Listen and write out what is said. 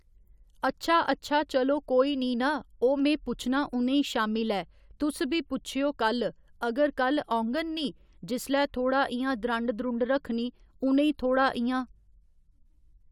अच्छा अच्छा चलो कोई निं ना ओह् में पुच्छना उ'नें ई शामीं लै तुस बी पुच्छेओ कल्ल अगर कल्ल औङन निं जिसलै थोह्ड़ा इ'यां द्रंड द्रुंड रक्खनी उ'नें ई थोह्ड़ा इ'यां।